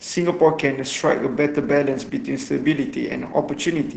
Singapore can strike a better balance between stability and opportunity